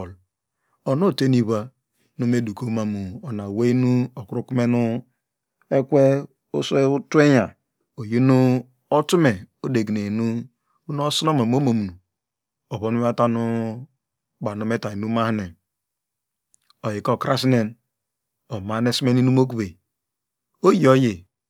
onu oten iva ni me duko manu ona owe6nu okru kumenu ekwe usow twenyan oyin nu otume odegineyenu nu osinomome omomon nu ovon me votamu banu meta inum mahine oyika okras nen do omahnesmen inim okwey oyin oyi